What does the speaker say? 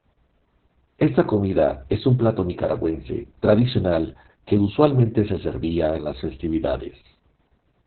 Esta comida es un plato nicaragüense tradicional que usualmente se servía en las festividades.